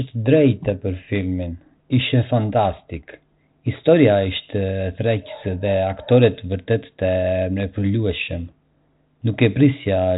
të drejtë për filmin, ishte fantastik... historia ishte tërheqëse dhe aktorët vërtet të mrekullueshëm. Nuk e prisja